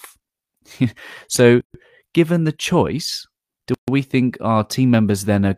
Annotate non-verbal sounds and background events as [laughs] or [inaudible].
[laughs] so, given the choice, do we think our team members then are